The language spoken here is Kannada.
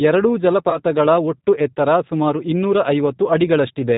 ಎರಡೂ ಜಲಪಾತಗಳ ಒಟ್ಟು ಎತ್ತರ ಸುಮಾರು ಇನ್ನೂರ ಐವತ್ತು ಅಡಿಗಳಷ್ಟಿದೆ.